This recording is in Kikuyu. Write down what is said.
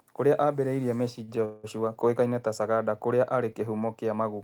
Kũrĩa ambĩrĩirie mĩciĩ jocua kũĩkaine ta Saganda kũrĩa arĩ kĩhumo kĩa maguka